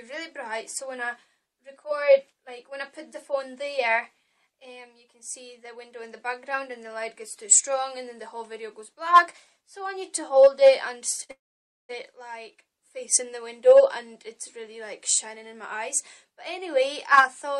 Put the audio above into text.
really bright, so when I record, like, when I put the phone there, um, you can see the window in the background and the light gets too strong and then the whole video goes black. So I need to hold it and sit like facing the window and it's really like shining in my eyes. But anyway, I thought